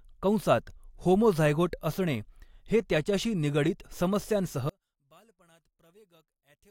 कंसात होमोझायगोट असणे हे त्याच्याशी निगडीत समस्यांसह बालपणात प्रवेगक